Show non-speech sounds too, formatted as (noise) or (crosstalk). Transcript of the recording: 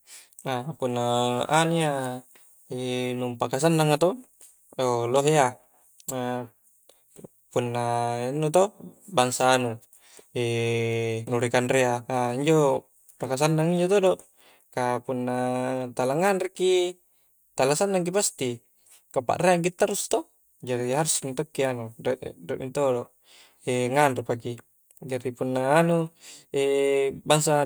(hesitation) punna anu ia (hesitation) nu paka sannang a toh (hesitation) lohe iya punna nu pakasannang atoh, lohe ia, punna anu toh, bangsa anu, (hesitation) nu ri kanrea, (hesitation) injo paka sannnang injo todo, ka punna tala nganreki tala sannang ki pasti kapakreang ki tarrusu toh, jari harus mentokki anu riek-riek mentodo (hesitation) nganre paki jari punna anu (hesitation) bangsa